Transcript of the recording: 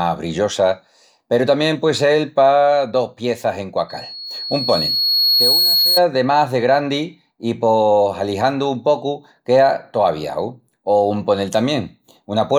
más brillosa. Peru tamién puei sel pa dos pieças enquacal. Un ponel, que una sea de más de grandi i pos alixandu un pocu quea tó aviau. O, un ponel tamién, una